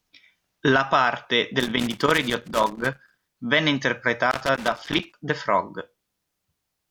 La parte del venditore di hot dog venne interpretata da Flip the Frog.